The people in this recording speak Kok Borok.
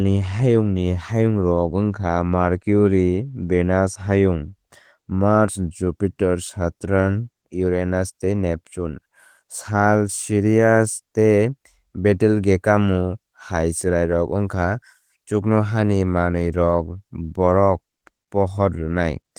hayungni hayungrok wngkha merkuri venus hayung mars jupiter saturn uranus tei neptun. Sal sirius tei betelgekamo hai chwrairok wngkha chuknohani manwirok bohrok pohor rwnai.